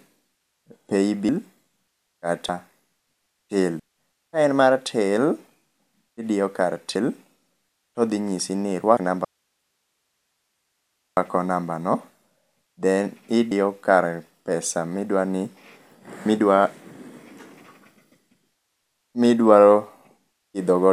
Paybill kata till, ka en mar till, idiyo kar till todhi nyisi ini rwak namba irwak namba no then idiyo kar pesa midwani, midwaro midwaro idho